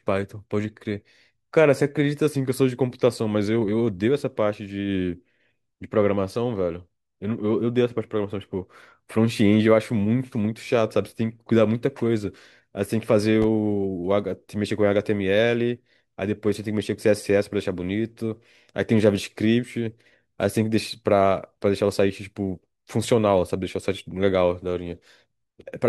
Python, pode crer. Cara, você acredita assim que eu sou de computação, mas eu, eu odeio essa parte de de programação, velho. Eu, não- eu, eu dei essa parte de programação, tipo, front-end eu acho muito, muito chato, sabe? Você tem que cuidar muita coisa. Aí você tem que fazer o, o H, tem que mexer com HTML, aí depois você tem que mexer com CSS pra deixar bonito, aí tem o JavaScript, aí você tem que deixar pra, pra deixar o site, tipo, funcional, sabe? Deixar o site legal, daorinha. É, Pra